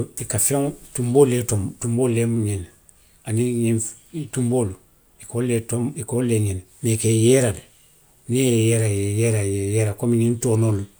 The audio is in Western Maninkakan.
i ka feŋolu, tunboolu le tonboŋ, le ňiniŋ ňiniŋ, aniŋ ňiŋ, tunboolu, wolu, le toŋ, a ka wolu le ňiniŋ, i ka i yeera le. niŋ i ye i yeera, i ye i yeera, i ye i yeera komi ňiŋ toonoolu.